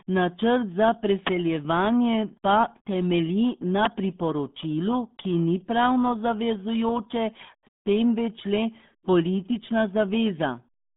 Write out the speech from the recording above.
Načrt za preseljevanje pa temelji na priporočilu, ki ni pravno zavezujoče, temveč le politična zaveza.